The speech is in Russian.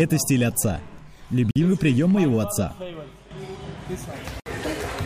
Это стиль отца. Любимый прием моего отца.